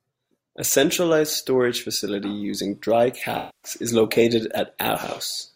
A centralized storage facility using dry casks is located at Ahaus.